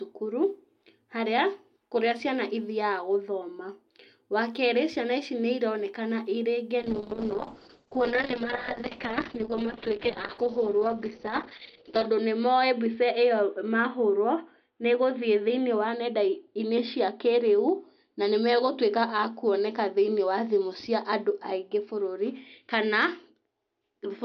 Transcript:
cukuru harĩa, kũrĩa ciana ithiaga gũthoma, wakerĩ ciana ici nĩ ironekana irĩ ngenu mũno kuona nĩ maratheka nĩguo matuĩke a kũhũrwo mbica tondũ nĩ moĩ mbica ĩyo mahũrwo nĩ ĩgũthiĩ thĩiniĩ wa nendainĩ cia kĩrĩu na nĩ magũtuĩka a kũoneka thĩiniĩ wa thimũ cia andũ aingĩ bũrũri kana